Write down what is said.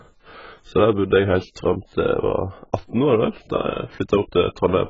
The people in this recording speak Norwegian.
Så der bodde jeg heilt fram til jeg var atten, var det vel, da jeg flytta opp til Trondheim.